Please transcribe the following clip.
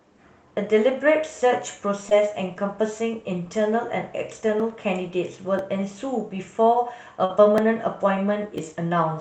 a deliberate search process encompassing internal and external candidates will ensue before a permanent appointment is announced